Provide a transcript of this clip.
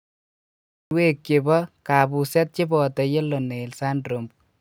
kebeberwek chebo kabuset cheboto Yellow nail syndrome